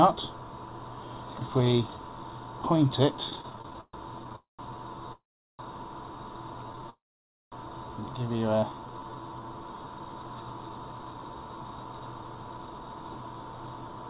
not? If we point it, give you a